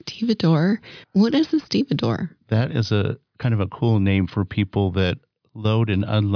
stevedore? What is a stevedore? That is a kind of a cool name for people that load and unload